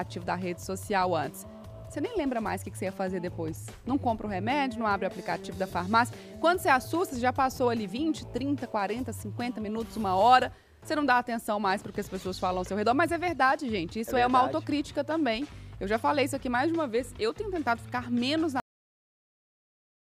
da rede social antes. Você nem lembra mais o que você ia fazer depois. Não compra o remédio, não abre o aplicativo da farmácia. Quando você assusta, você já passou ali 20, 30, 40, 50 minutos, uma hora. Você não dá atenção mais para o que as pessoas falam ao seu redor. Mas é verdade, gente. Isso é, é uma autocrítica também. Eu já falei isso aqui mais de uma vez. Eu tenho tentado ficar menos nas